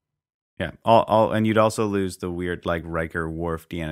yeah, all, all, and you'd also lose the weird like Riker, Worf, Deanna